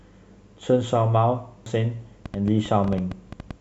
Chen Show Mao Sen and Lee Shao Meng